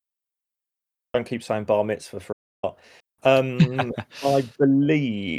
Don't keep saying bar mitzvah for start. Um, I believe